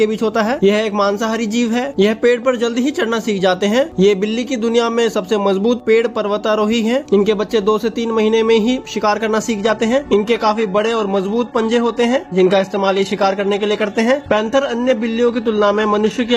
के बीच होता है यह एक मांसाहारी जीव है यह पेड़ पर जल्द ही चढ़ना सीख जाते हैं ये बिल्ली की दुनिया में सबसे मजबूत पेड़ पर्वतारोही है इनके बच्चे दो से तीन महीने में ही शिकार करना सीख जाते हैं इनके काफी बड़े और मजबूत पंजे होते हैं जिनका इस्तेमाल ये शिकार करने के लिए करते हैं पैंथर अन्य बिल्लियों की तुलना में मनुष्य की